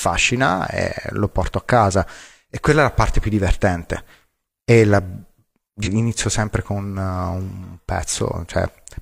affascina e lo porto a casa. E quella è la parte più divertente. E la, di inizio sempre con uh, un pezzo, cioè